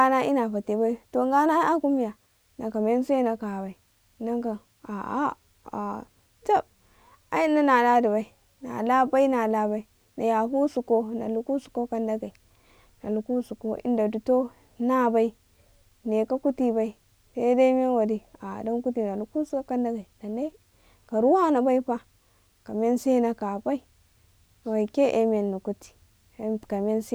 nga na ina fate bai to nga na ''yaku miya, ina kamen sena ka bai ahah chabb, ai inana naladi bai, na la bai na la bai na nayafusuko na luku suke ka ndago, tusukan inda dtau na bai neka kuti bai sede men waɗi sedai dan kuti na dukusun ka ndage na nai ka amuna bai fa ka men sera ka bai wai ka e menni kuti dan kamen